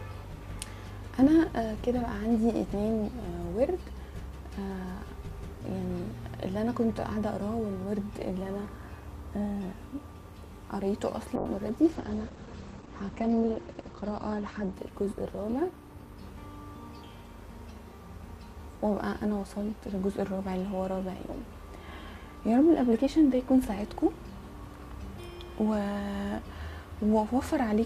انا آه، كده بقى عندي اتنين آه، ورد آه، يعني اللي انا كنت قاعده اقراه والورد اللي انا قريته اصلا اوريدي فانا هكمل قراءه لحد الجزء الرابع وابقى انا وصلت للجزء الرابع اللي هو رابع يوم يا رب الابلكيشن ده يكون ساعدكم و ووفر عليكم